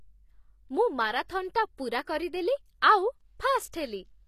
ମୁଁ ମାରାଥନ୍‌ଟା ପୂରା କରିଦେଲି ଆଉ ଫାର୍ଷ୍ଟ ହେଲି ।